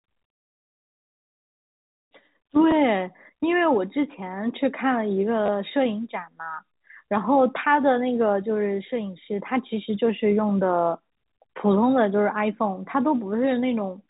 对，因为我之前去看了一个摄影展嘛，然后他的那个就是摄影师，他其实就是用的普通的就是 iPhone，他都不是那种